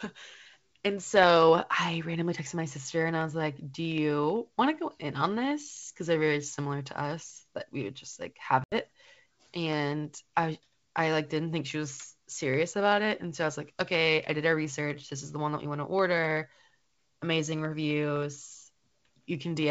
um, and so I randomly texted my sister and I was like, Do you want to go in on this? Because they're very similar to us, that we would just like have it. And I I like didn't think she was serious about it. And so I was like, okay, I did our research. This is the one that we want to order. Amazing reviews. You can DM